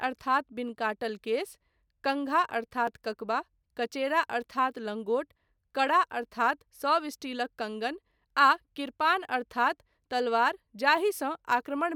अर्थात बिन काटल केस, कन्घा अर्थात ककबा, कचेरा अर्थात लँगोट, कड़ा अर्थात सब स्टीलक कंगन आ किरपान अर्थात तलवार जाहिसँ आक्रमण